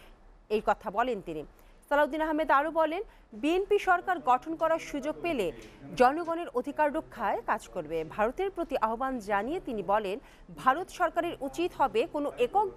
এই কথা বলেন তিনি সালাউদ্দিন আহমেদ আরও বলেন বিএনপি সরকার গঠন করার সুযোগ পেলে জনগণের অধিকার রক্ষায় কাজ করবে ভারতের প্রতি আহ্বান জানিয়ে তিনি বলেন ভারত সরকারের উচিত হবে কোনো একক